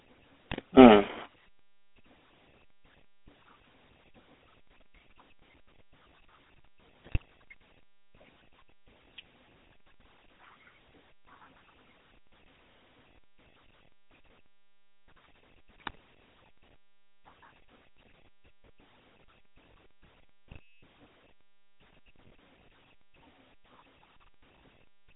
Mm.